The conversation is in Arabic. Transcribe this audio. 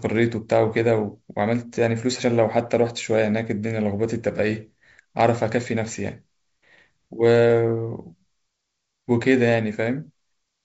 استقريت وبتاع وكده و- وعملت يعني فلوس عشان لو حتى رحت شوية هناك الدنيا لخبطت تبقى ايه اعرف اكفي نفسي يعني و... وكده يعني فاهم